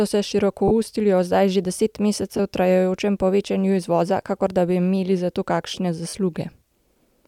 se širokoustili o zdaj že deset mesecev trajajočem povečevanju izvoza, kakor da bi imeli za to kakšne zasluge.